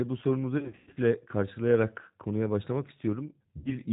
bu sorunuzu esefle karşılayarak konuya başlamak istiyorum. Bir